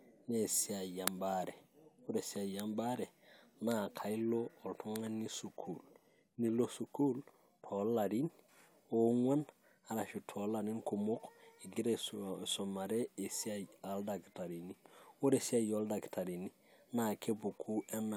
nesiai ebaare. Ore esiai ebaare, na kailo oltung'ani sukuul. Nilo sukuul tolarin ong'uan, arashu tolarin kumok, igira aisumare esiai oldakitarini. Ore esiai oldakitarini, naa kepuku enaa